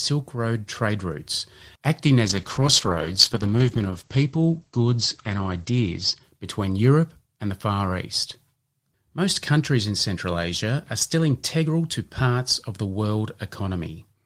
Silk Road trade routes, acting as a crossroads for the movement of people, goods, and ideas between Europe and the Far East. Most countries in Central Asia are still integral to parts of the world economy.